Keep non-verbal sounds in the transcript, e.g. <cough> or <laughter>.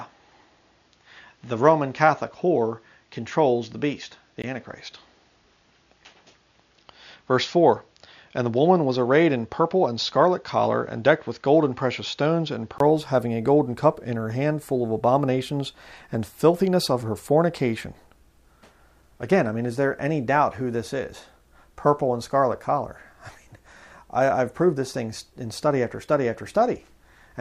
The Roman Catholic whore controls the beast, the Antichrist. Verse 4 And the woman was arrayed in purple and scarlet collar, and decked with gold and precious stones and pearls, having a golden cup in her hand full of abominations and filthiness of her fornication. Again, I mean, is there any doubt who this is? Purple and scarlet collar. <laughs> I mean, I, I've proved this thing in study after study after study, and